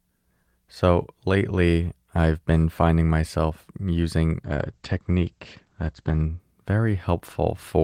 So lately, I've been finding myself using a technique that's been very helpful